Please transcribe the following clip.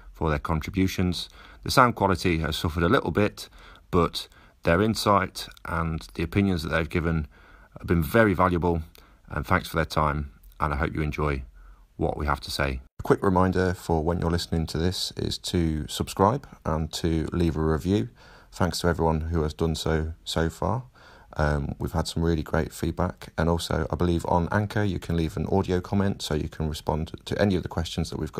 for their contributions. The sound quality has suffered a little bit, but their insight and the opinions that they've given have been very valuable, and thanks for their time. And I hope you enjoy what we have to say. A quick reminder for when you're listening to this is to subscribe and to leave a review. Thanks to everyone who has done so so far. Um, we've had some really great feedback, and also, I believe on Anchor you can leave an audio comment so you can respond to any of the questions that we've